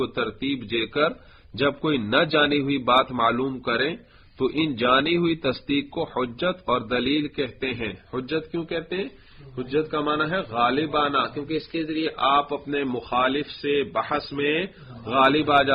کو ترتیب دے کر جب کوئی نہ جانی ہوئی بات معلوم کریں تو ان جانی ہوئی تصدیق کو حجت اور دلیل کہتے ہیں حجت کیوں کہتے ہیں حجت کا معنی ہے غالب آنا کیونکہ اس کے ذریعے آپ اپنے مخالف سے بحث میں غالب آ